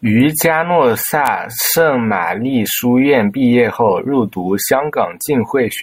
于嘉诺撒圣玛利书院毕业后入读香港浸会学